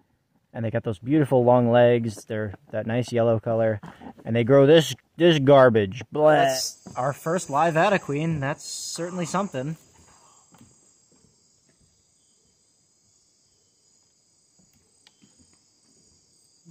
and they got those beautiful long legs. They're that nice yellow color, and they grow this this garbage. Bless our first live queen. That's certainly something.